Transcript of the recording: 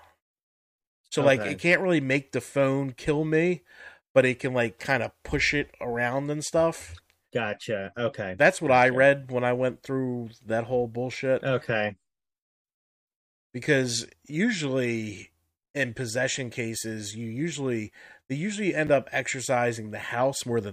So okay. like it can't really make the phone kill me, but it can like kind of push it around and stuff. Gotcha. Okay. That's what gotcha. I read when I went through that whole bullshit. Okay. Because usually in possession cases, you usually they usually end up exercising the house more than